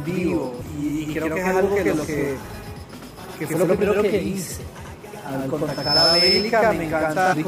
vivo. Y, creo que es algo que los que que fue lo primero que hice. Al contactar a Bélica, me encantan discos